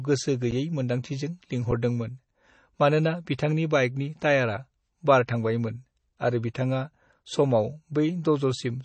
गोसो गैयै मोन्दांथिजों लिंहरदोंमोन, मानोना बिथांनि बाइकनि टायारा बार थांबायमोन आरो बिथाङा समाव बै दज'सिम